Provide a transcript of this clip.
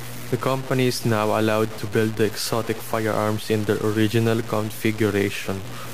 The company is now allowed to build the exotic firearms in their original configuration.